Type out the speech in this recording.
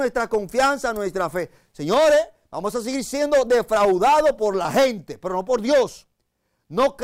nuestra confianza, nuestra fe. Señores, vamos a seguir siendo defraudados por la gente, pero no por Dios. No